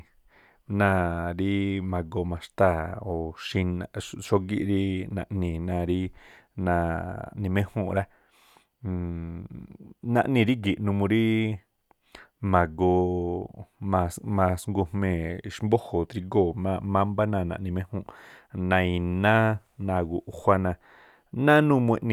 náa̱ rí ma̱goo ma̱xtáa̱ o̱ xinaꞌ xógí rí naꞌnii̱ náa̱ rí naꞌni méjúu̱nꞌ rá, naꞌnii̱ rígi̱ꞌ numuu ríí ma̱goo masngujmee̱ xmbójo̱ drigóo̱ náꞌ mámbá náa̱ naꞌni méjúu̱nꞌ náa̱ iná, náa̱ guꞌjuá náa̱, náá numuu eꞌnii̱